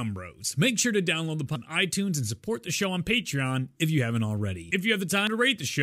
Zombros. Make sure to download the on iTunes and support the show on Patreon if you haven't already. If you have the time, to rate the show